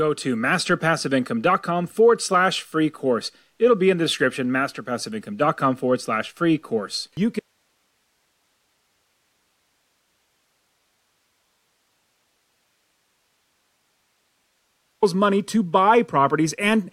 Go to masterpassiveincome.com forward slash free course. It'll be in the description, masterpassiveincome.com forward slash free course. You can people's money to buy properties, and